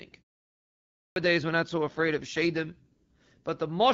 Nowadays, we're not so afraid of Shadim, but the mushal,